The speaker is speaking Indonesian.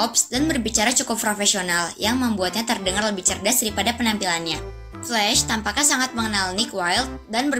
Hobbs dan berbicara cukup profesional, yang membuatnya terdengar lebih cerdas daripada penampilannya. Flash tampaknya sangat mengenal Nick Wilde dan